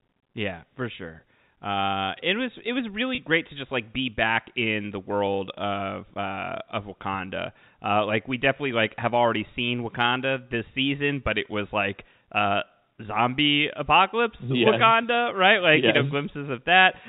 yeah for sure uh, it was it was really great to just like be back in the world of uh, of Wakanda. Uh, like we definitely like have already seen Wakanda this season, but it was like uh, zombie apocalypse yes. Wakanda, right? Like yes. you know glimpses of that.